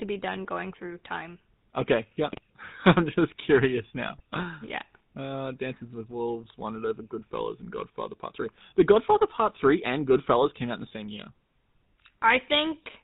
to be done going through time. Okay. Yeah. I'm just curious now. Yeah. Uh, Dances with Wolves won it over Goodfellas and Godfather Part Three. The Godfather Part Three and Goodfellas came out in the same year. I think